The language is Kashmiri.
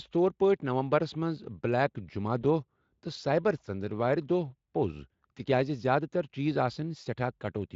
طور پٲٹھۍ نومبرَس منٛز بلیک جُمہ دۄہ تہٕ سائبر ژٔنٛدٕروارِ دۄہ پوٚز تِکیازِ زیادٕ تر چیٖز آسَن سٮ۪ٹھاہ کَٹوتی